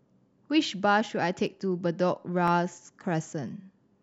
which bus should I take to Bedok Ria's Crescent